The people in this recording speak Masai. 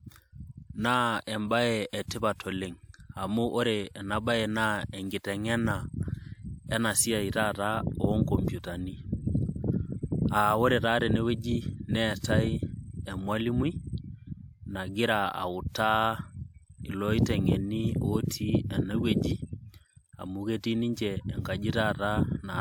naa embaye etipat oleng'. Amu ore enabaye naa enkiteng'ena enasiai taata oonkompyutani. [Aa] ore taa tenewueji neetai emwalimui nagira autaa ilooiteng'eni otii enewueji amu ketii ninche enkaji taata